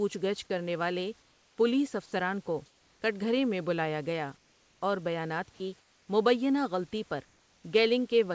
پوچھ گچھ کرنے والے پولیس افسران کو کٹگھرے میں بلایا گیا اور بیانات کی مبینہ غلطی پر گیلنگ کے